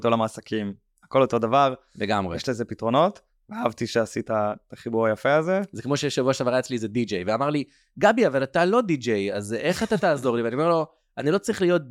עולם העסקים, הכל אותו דבר. לגמרי. יש לזה פתרונות, אהבתי שעשית את החיבור היפה הזה. זה כמו ששבוע שעבר היה אצלי איזה די-ג'יי, ואמר לי, גבי, אבל אתה לא די-ג'יי, אז איך אתה תעזור לי? ואני אומר לו, אני לא צריך להיות